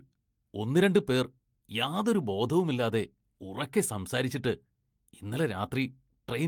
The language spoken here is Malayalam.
ഒന്നുരണ്ട് പേര്‍ യാതൊരു ബോധവുമില്ലാതെ ഉറക്കെ സംസാരിച്ചിട്ട് ഇന്നലെ രാത്രി ട്രെയിനില്‍